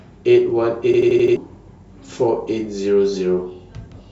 eight one eight two four eight Zero Zero